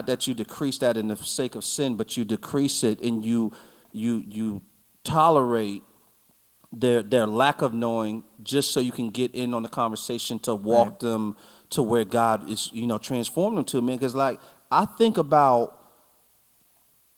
that you decrease that in the sake of sin, but you decrease it and you, you, you tolerate their, their lack of knowing just so you can get in on the conversation to walk right. them to where God is, you know, transform them to, man. Because, like, I think about